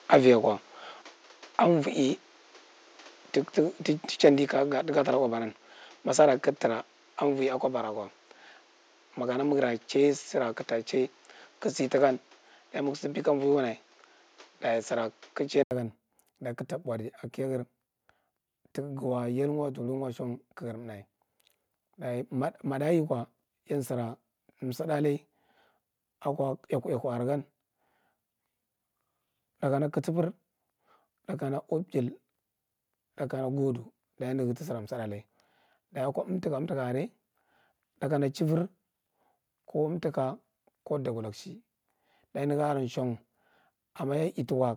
aviyako aviye ti- ti chandi ga trako baran, mi sara kaga tra avige ako bara ko vakama guda chaye sira kagu tala chaye kagu siy tikam daye na ga sife kam vo wun dage bira kagi chaye dan kagu ta bothi daye guwa yal guwa, durinwa shan kagre thaith, ma thahye ko daye sira sudda wa ako iku iku are yan thakana khutubre, thakan uboji thakana gowdu daye neghi tisirra sudda da, daye ako umtika umtika are thakona chivir ko umthika ko dagulashe, daye nega aran shan ayam yetuko